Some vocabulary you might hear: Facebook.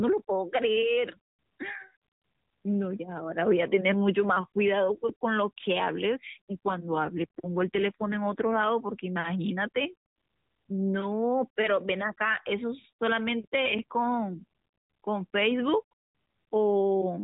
no lo puedo creer. No, ya ahora voy a tener mucho más cuidado co- con lo que hables y cuando hable pongo el teléfono en otro lado porque imagínate. No, pero ven acá, ¿eso solamente es con, con Facebook o